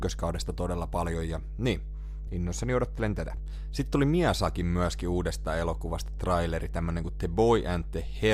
ykköskaudesta todella paljon, ja niin, Innoissani odottelen tätä. Sitten tuli Miasakin myöskin uudesta elokuvasta traileri, tämmönen kuin The Boy and the